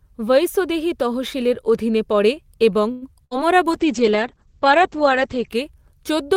ভৈঁসদেহী তহসিলের অধীনে পড়ে এবং অমরাবতী জেলার পরাতওয়াড়া থেকে চোদ্দো